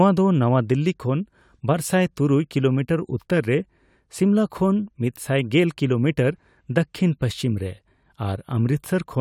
ᱫᱚ ᱱᱟᱣᱟ ᱫᱤᱞᱞᱤ ᱠᱷᱚᱱ ᱵᱟᱨᱥᱟᱭ ᱛᱩᱨᱩᱭ ᱠᱤᱞᱳᱢᱤᱴᱟᱨ ᱩᱛᱛᱚᱨ ᱨᱮᱹ ᱥᱤᱢᱞᱟ ᱠᱷᱚᱱ ᱢᱤᱛᱥᱟᱭ ᱜᱮᱞ ᱠᱤᱞᱳᱢᱤᱴᱟᱨ ᱫᱚᱠᱷᱤᱱᱼᱯᱚᱥᱪᱷᱤᱢ ᱨᱮ ᱟᱨ ᱚᱢᱨᱤᱛᱥᱚᱨ